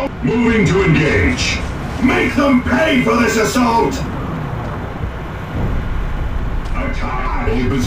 Moving to engage. Make them pay for this assault! Attack! Hold